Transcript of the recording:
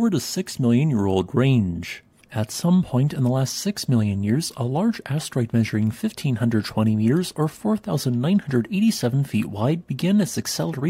to 6 million year old range. At some point in the last 6 million years, a large asteroid measuring 1520 meters or 4987 feet wide began its acceleration